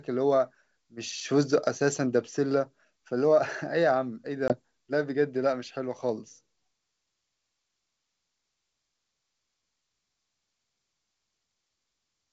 اللي هو مش فستق أساسا ده بسلة فاللي هو إيه يا عم إيه ده لا بجد لا مش حلو خالص